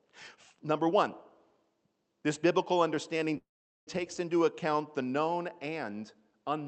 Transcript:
Number 1, this biblical understanding takes into account the known and